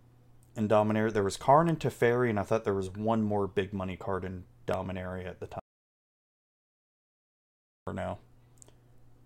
in Dominaria? There was Karn and Teferi, and I thought there was one more big money card in Dominaria at the time now,